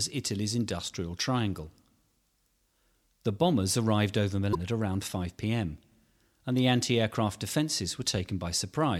as Italy's industrial triangle. The bombers arrived over Milan at around 5 pm, and the anti aircraft defences were taken by surprise,